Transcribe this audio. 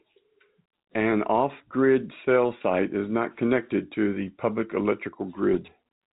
An off-grid cell site is not connected to the public electrical grid.